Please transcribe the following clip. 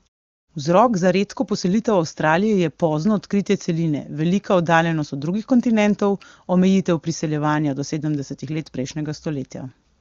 Vzrok za redko poselitev Avstralije je pozno odkritje celine, velika oddaljenost od drugih kontinentov, omejitev priseljevanja do sedemdesetih let prejšnjega stoletja.